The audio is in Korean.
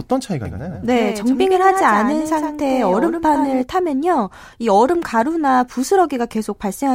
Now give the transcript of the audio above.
어떤 차이가 있나요? 네, 정빙을 하지 않은 상태의 얼음판을 타면요. 이 얼음 가루나 부스러기가 계속 발생하게